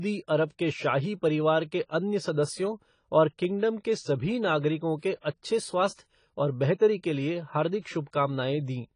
अरब के शाही परिवार के अन्य सदस्यों और किंगडम के सभी नागरिकों के अच्छे स्वास्थ्य और बेहतरी के लिए हार्दिक शुभकामनाएं दीं।